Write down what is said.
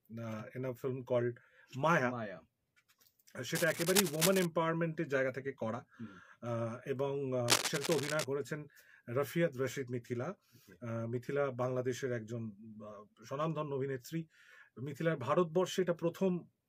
N a film called Maya Maya সেটা একেবারেই women এম্পাওয়ারমেন্টের জায়গা থেকে করা এবং সেটা তো অভিনয় করেছেন রফিয়াত রশিদ মিথিলা মিথিলা বাংলাদেশের একজন স্বনামধন্য অভিনেত্রী মিথিলার ভারতবর্ষে এটা প্রথম